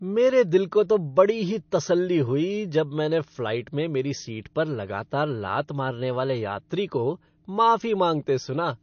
मेरे दिल को तो बड़ी ही तसल्ली हुई जब मैंने फ़्लाइट में मेरी सीट पर लगातार लात मारने वाले यात्री को माफी माँगते सुना।